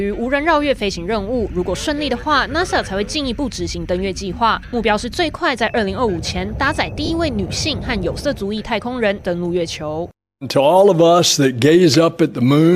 于无人绕月飞行任务，如果顺利的话，NASA 才会进一步执行登月计划。目标是最快在二零二五前搭载第一位女性和有色族裔太空人登陆月球。To all of us that gaze up at the moon,